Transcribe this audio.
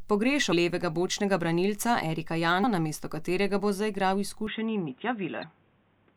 Pogrešal levega bočnega branilca Erika Janžo, namesto katerega bo zaigral izkušeni Mitja Viler.